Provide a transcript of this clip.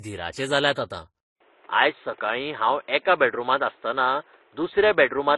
धीराचे जाल्यात आतां, आयज सकाळीं हांव एका बॅडरूमांत आसतना दुसऱ्या बॅडरूमांतले